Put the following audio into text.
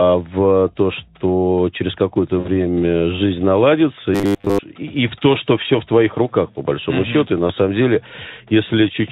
в то, что через какое-то время жизнь наладится, и в то, и в то что все в твоих руках, по большому mm-hmm. счету. И на самом деле, если